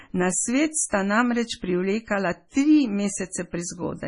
Na svet sta namreč privekala tri mesece prezgodaj.